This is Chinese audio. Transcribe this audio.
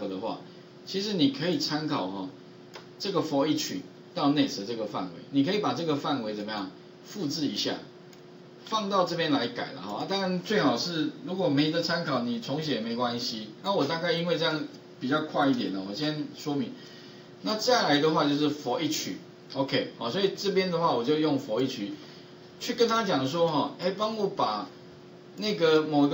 的话，其实你可以参考哈，这个 for each 到 next 这个范围，你可以把这个范围怎么样复制一下，放到这边来改了哈。当然最好是如果没得参考，你重写没关系。那我大概因为这样比较快一点呢，我先说明。那再来的话就是 For each OK 好，所以这边的话我就用 For each 去跟他讲说哈，哎，帮我把那个某个